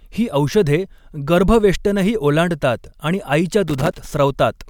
ही औषधे गर्भवेष्टनही ओलांडतात आणि आईच्या दुधात स्रवतात.